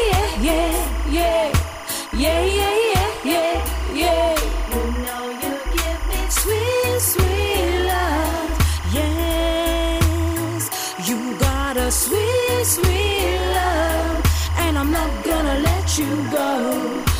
got a sweet, sweet love, and I'm not gonna let you go.